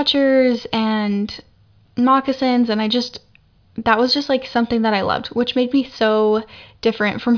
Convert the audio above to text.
catchers and moccasins. And I just, that was just like something that I loved, which made me so different from